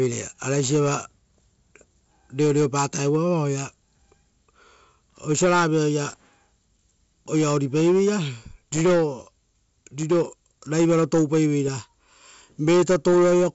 Oire araisi iava reoreopa vuta vaoia. Oisio ragavira osia oira oripaiveira, riro raivaro toupaiveira, vetatouia oira